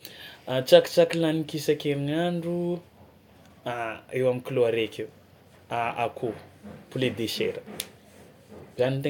A tsakitsaky laniky isan-kerignandro eo amin'ny kilao araiky eo a- akoho poulet de chair zany ny